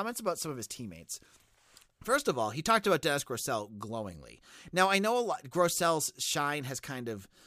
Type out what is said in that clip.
comments about some of his teammates. First of all, he talked about Dennis Grosel glowingly. Now, I know a lot Grosel's shine has kind of